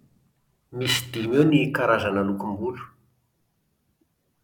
Misy dimy eo ny karazana lokom-bolo